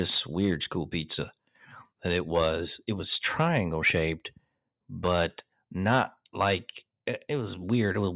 this weird school pizza that it was it was triangle shaped, but not like it was weird. It was